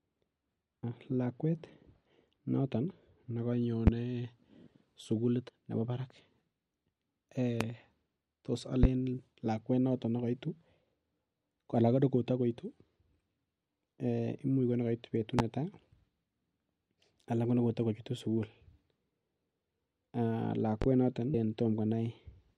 Lakwet noton nekanyonei sukulit nebo barak tos alen lakwet noto nekaitu koanan nekatikoitu imuch nekaitu betut netai anan ko nekotikochutu sukul lakwet noto nekilin tom konai